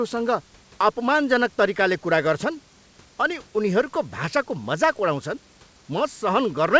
अपमानजनक तरिकाले कुरा गर्छन् अनि उनीहरूको भाषाको मजाक उडाउँछन्, म सहन गर्नै